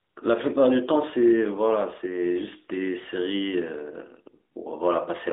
La plupart du temps, c'est voilà, c'est juste des séries euh, pour voilà passer